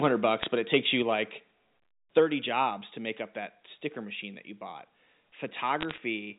200 bucks, but it takes you like 30 jobs to make up that sticker machine that you bought. Photography